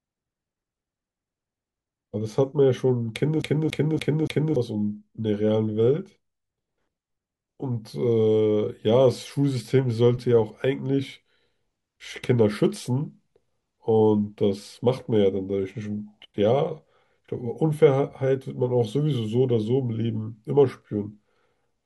Aber das hat man ja schon im Kindesalter etwas und in der realen Welt. Und äh, ja, das Schulsystem sollte ja auch eigentlich Sch- Kinder schützen. Und das macht man ja dann dadurch nicht. Und ja, ich glaube, Unfairheit wird man auch sowieso so oder so im Leben immer spüren.